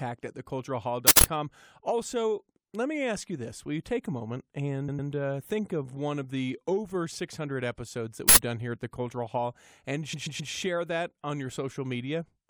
at theculturalhall.com. Also, let me ask you this. Will you take a moment and uh, think of one of the over 600 episodes that we've done here at the Cultural Hall and share that on your social media?